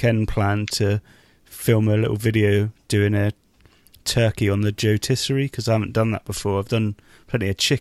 weekend planned to film a little video doing a turkey on the JoeTisserie because I haven't done that before. I've done plenty of chicken